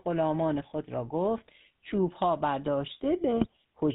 غلامان خود را گفت چوب ها برداشته به حجره